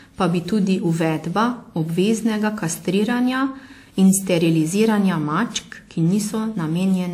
pa bi tudi uvedba obveznega kastriranja in steriliziranja mačk, ki niso namenjene